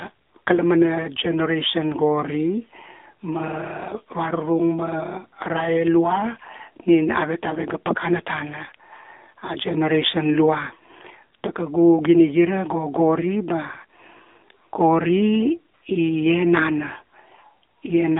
kalamana generation gori ma varurung ma rae lua nin avet ave ga pakana tana, a generation lua. Ta kaugu ginigira go gori ba gori i enana, i